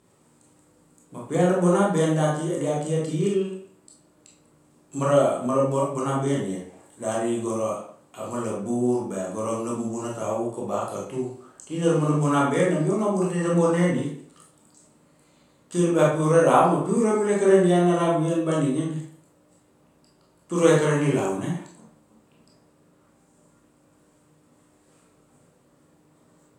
ma pi ana bona ben dia tiati il ma ra bona ben iat, dari go ra malabur, bea go ra ang na bubu na tauka ba a katu, nina ra mana bona ben nam, io u na burat tai ta bona en ik. Kir ba pi ure ra ava ma pi ure mule ke ra nian na ravian ba ningene, pi ure ke ra nilaun eh.